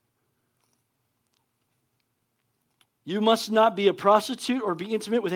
You must not be a prostitute or be intimate with